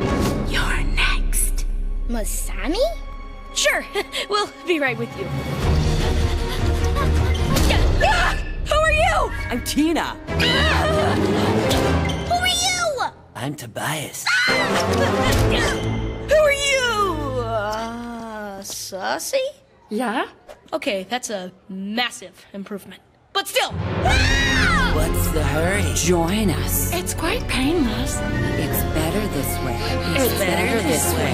you're next. Masami? Sure, we'll be right with you. Who are you? I'm Tina. Who are you? I'm Tobias. Who are you? Uh, Sussie? Yeah? Okay, that's a massive improvement. But still! What's the hurry? Join us. It's quite painless. It's better this way. It's, better, this way.